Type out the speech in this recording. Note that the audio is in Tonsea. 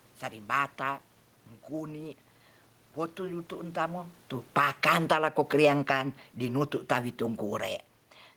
salimbata kuni wotuluntu tamo tu pakan talako kriakan di nutu tabi tongkure